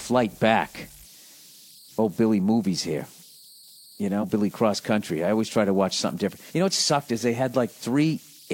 flight back, old Billy movies here. You know, old Billy cross country. I always try to watch something different. You know what sucked is they had like three